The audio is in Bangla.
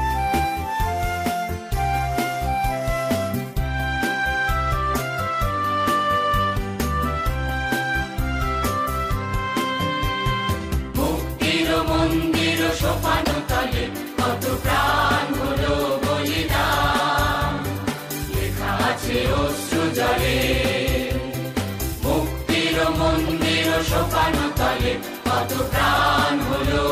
সোপানো তলে কত প্রাণ হলো বলিদান লেখা আছে অশ্রু জলে মুক্তির মন্দির সোপানো তলে কত প্রাণ হলো